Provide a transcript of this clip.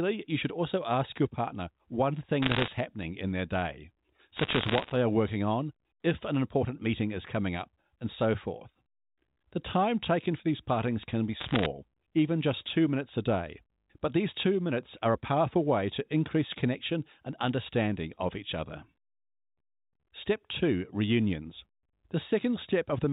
you should also ask your partner one thing that is happening in their day, such as what they are working on, if an important meeting is coming up, and so forth. The time taken for these partings can be small, even just two minutes a day, but these two minutes are a powerful way to increase connection and understanding of each other. Step 2 Reunions. The second step of the